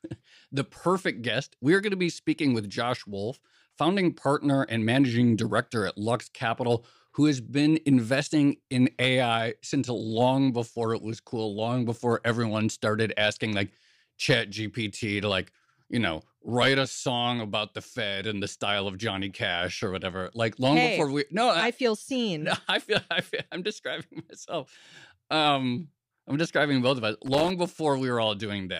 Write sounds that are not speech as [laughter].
the perfect guest. We are going to be speaking with Josh Wolfe, founding partner and managing director at Lux Capital, who has been investing in AI since long before it was cool, long before everyone started asking like Chat GPT to like, you know, write a song about the Fed in the style of Johnny Cash or whatever. Like long hey, before we no, I, I feel seen. [laughs] I feel I feel I'm describing myself. Um I'm describing both of us long before we were all doing